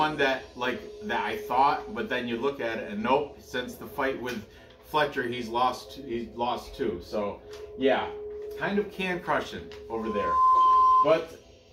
one that like that I thought, but then you look at it and nope. Since the fight with Fletcher, he's lost. He's lost two. So yeah, kind of can crushing over there. But